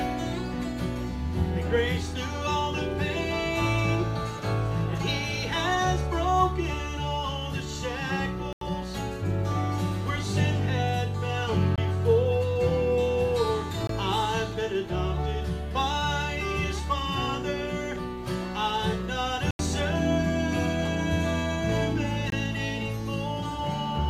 grace through